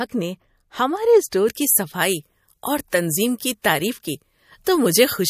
نے ہمارے اسٹور کی صفائی اور تنظیم کی تعریف کی تو مجھے خوشی